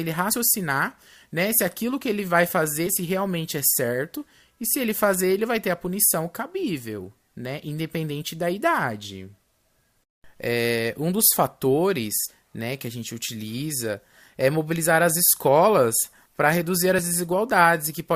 ele raciocinar, né, se aquilo que ele vai fazer se realmente é certo e se ele fazer, ele vai ter a punição cabível, né, independente da idade. É, um dos fatores né, que a gente utiliza é mobilizar as escolas para reduzir as desigualdades e que pode